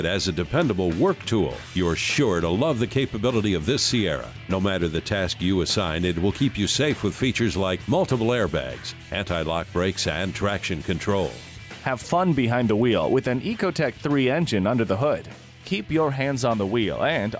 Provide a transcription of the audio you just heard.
as a dependable work tool, you're sure to love the capability of this Sierra. No matter the task you assign, it will keep you safe with features like multiple airbags, anti-lock brakes, and traction control. Have fun behind the wheel with an Ecotec 3 engine under the hood. Keep your hands on the wheel and